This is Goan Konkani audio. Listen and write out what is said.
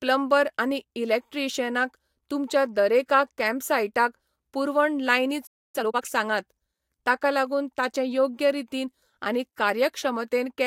प्लंबर आनी इलेक्ट्रीशियनांक तुमच्या दरेका कॅम्पसाईटाक पुरवण लायनी चलोवपाक सांगात, ताका लागून ताचें योग्य रितीन आनी कार्यक्षमतेन